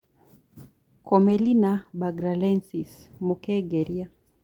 Commelinabanghalensis Mũkengeria